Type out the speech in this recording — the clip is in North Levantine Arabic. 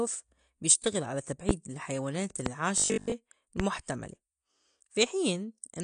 بيشتغل على تبعيد الحيوانات العاشِبة المُحْتملة في حين